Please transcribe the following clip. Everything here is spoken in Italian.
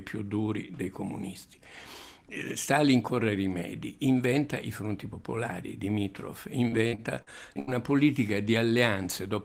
e più duri dei comunisti. Eh, Stalin corre rimedi, inventa i fronti popolari, Dimitrov, inventa una politica di alleanze dopo